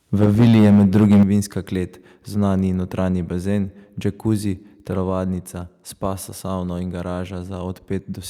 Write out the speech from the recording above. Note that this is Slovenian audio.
V vili je med drugim vinska klet, zunanji in notranji bazen, džakuzi, telovadnica, spa s savno in garaža za od pet do